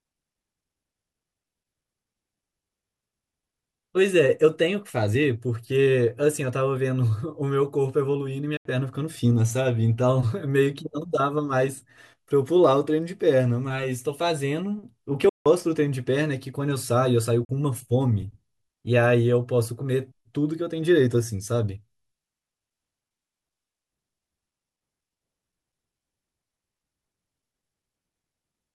Pois é, eu tenho que fazer porque, assim, eu tava vendo o meu corpo evoluindo e minha perna ficando fina, sabe? Então, meio que não dava mais pra eu pular o treino de perna, mas tô fazendo. O que eu gosto do treino de perna é que quando eu saio, eu saio com uma fome. E aí eu posso comer tudo que eu tenho direito, assim, sabe?